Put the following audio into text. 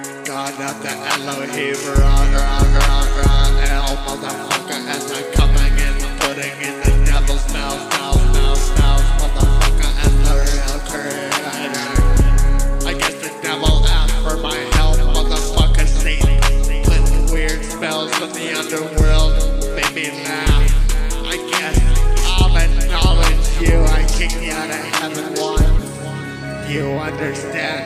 keep hell, motherfucker, as I'm coming in, putting in the devil's mouth, mouth, mouth, mouth, motherfucker, real I guess the devil asked for my help, motherfucker, Satan, putting weird spells in the underworld, made me laugh. I guess I'll acknowledge you, I kick you out of heaven once. You understand